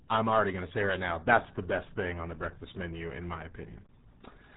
I'm already going to say right now that's the best thing on the breakfast menu in my opinion.